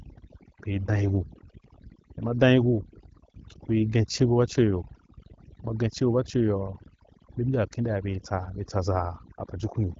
kui damyi gu kiyo kuma ʒance bu baco kih yoa ku mbya kende be tsaʒa a pajukun yo